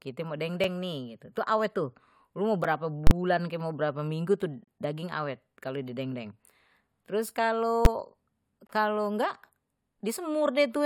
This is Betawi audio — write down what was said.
kite mau dendeng nih mau berapa minggu tuh daging awet kalau di dendeng, terus kalau kalau nggak di semur dia itu